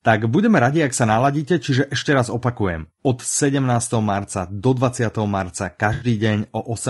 Tak budeme radi, ak sa naladíte, čiže ešte raz opakujem. Od 17. marca do 20. marca každý deň o